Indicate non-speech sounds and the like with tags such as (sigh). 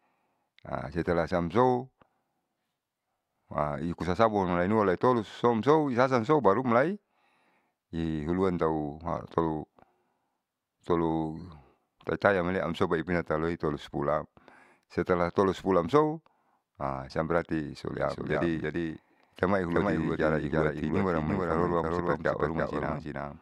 (hesitation) setelah siam so (hesitation) ikucasabun lainualaitolo somsou baru mulai i huluan tau tolu tolu taitai amale amsoi baipina tauloi tolu sikolaam. Setelah sekolamso (hesitation) siam berati soleam jadi tamai hulati jaraihulati numa namaj karoro seperti auharuma siam